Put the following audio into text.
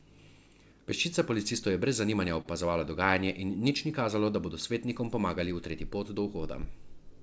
Peščica policistov je brez zanimanja opazovala dogajanje in nič ni kazalo, da bodo svetnikom pomagali utreti pot do vhoda.